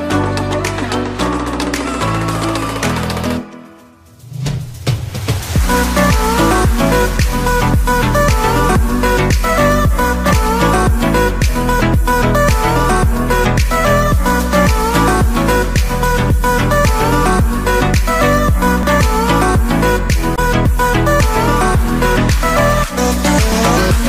Thank you.